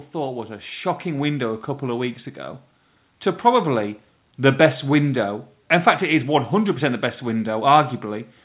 thought was a shocking window a couple of weeks ago to probably the best window. In fact, it is 100% the best window, arguably.